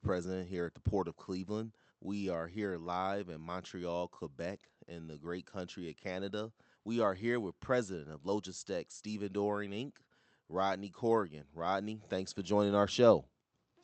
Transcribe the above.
President here at the Port of Cleveland. We are here live in Montreal, Quebec, in the great country of Canada. We are here with President of Logistec Stephen Doring Inc., Rodney Corrigan. Rodney, thanks for joining our show.